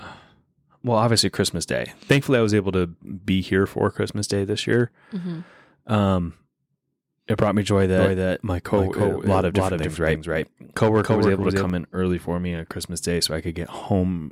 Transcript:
well, obviously Christmas Day. Thankfully, I was able to be here for Christmas Day this year. Mm-hmm. Um, it brought me joy that my co a lot of different things, right? Coworker was able to come in early for me on Christmas Day, so I could get home